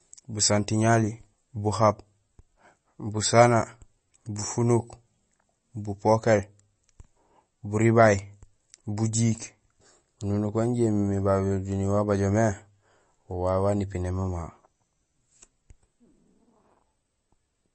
busantiñali, buhaab, busana, bufunuk, bupokéél, buribay, bujiik, ununk wanjé imimé babé duniya wa bajo mé wo waawé waan ipiné mama